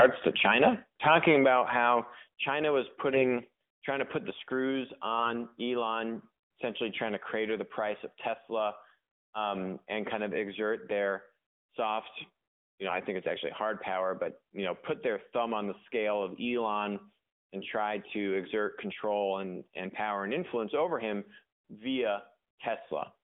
to China, talking about how China was putting, trying to put the screws on Elon, essentially trying to crater the price of Tesla um, and kind of exert their soft, you know, I think it's actually hard power, but, you know, put their thumb on the scale of Elon and try to exert control and, and power and influence over him via Tesla.